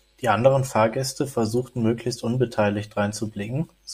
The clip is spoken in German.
Die anderen Fahrgäste versuchten möglichst unbeteiligt dreinzublicken, so